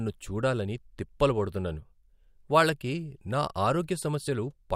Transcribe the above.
నన్ను చూడాలని తిప్పలు పడుతున్నాను, వాళ్ళకి నా ఆరోగ్య సమస్యలను